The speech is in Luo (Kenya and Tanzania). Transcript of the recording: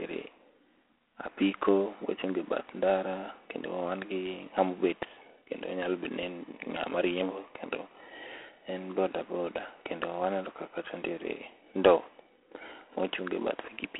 nitiere apiko mochung' e bath ndara kendo wan gi ng'ama obet kendo nyalo bet ni en ng'ama rembo, kendo en boda boda. Kendo waneno ka kacha nitiere ndoo mochungi ebath piki